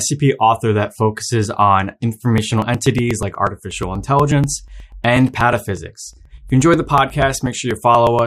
SCP author that focuses on informational entities like artificial intelligence and pataphysics. If you enjoy the podcast, make sure you follow